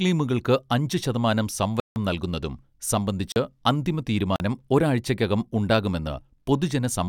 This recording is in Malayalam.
മുസ്ലീമുകൾക്ക് അഞ്ചു ശതമാനം സംവരണം നൽകുന്നതും സംബന്ധിച്ച് അന്തിമ തീരുമാനം ഒരാഴ്ചക്കകം ഉണ്ടാകുമെന്ന് പൊതുജന